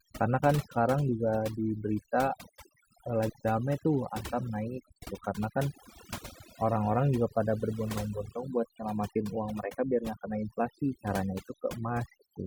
Karena kan sekarang juga di berita eh, lagi rame tuh Antam naik tuh karena kan orang-orang juga pada berbondong-bondong buat nyelamatin uang mereka biar nggak kena inflasi. Caranya itu ke emas